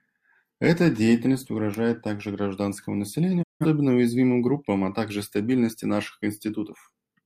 Эта деятельность угрожает также гражданскому населению, особенно уязвимым группам, а также стабильности наших институтов.